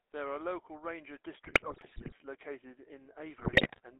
There are local ranger district offices located in Avery and